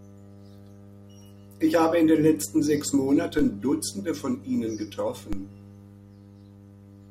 Ich habe in den letzten sechs Monaten Dutzende von ihnen getroffen.